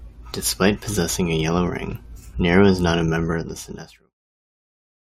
Despite possessing a yellow ring, Nero is not a member of the Sinestro Corps.